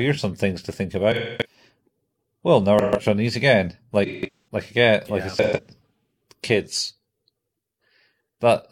Here's some things to think about. We'll never touch on these again. Like, like again, like I said, kids that